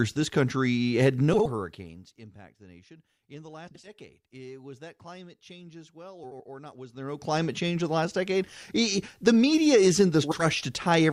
this country had no hurricanes impact the nation in the last decade. It, was that climate change as well, or, or not? Was there no climate change in the last decade? It, the media is in this rush to tie